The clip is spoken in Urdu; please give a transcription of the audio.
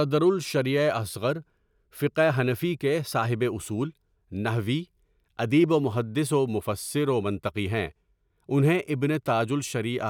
صدر الشریعہ اصغر فقہ حنفی کے صاحب اصول، نحوي، اديب ومحدّث ومفسّر ومنطقی ہیں انہیں ابن تاج الشریعہ